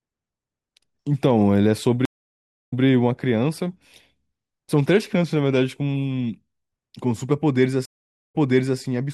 Então, ele é sobre uma criança. São três crianças, na verdade, com, com superpoderes, assim,